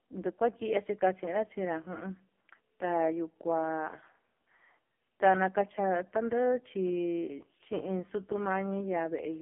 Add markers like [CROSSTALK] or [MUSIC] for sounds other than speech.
Nduu kuachia ndekua chenra chenra [HESITATION] tayuu kua, tanakacha tanduchi chin xutumayi nave yuu